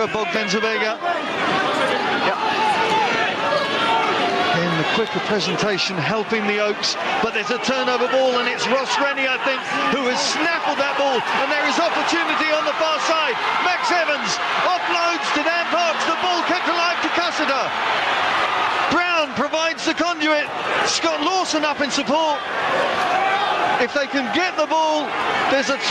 Bogdan Zebega. Again, the quicker presentation helping the Oaks, but there's a turnover ball, and it's Ross Rennie, I think, who has snaffled that ball, and there is opportunity on the far side. Max Evans offloads to Dan Parks, the ball kept alive to Cusiter. Brown provides the conduit, Scott Lawson up in support. If they can get the ball, there's a